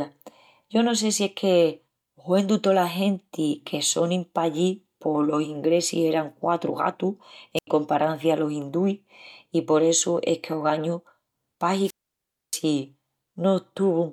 Yo no sé si es que huendu tola genti que sonin pallí pos los ingresis eran quatru gatus comparancia alos indúis i por essu es que ogañu pahi ingresis no estuvun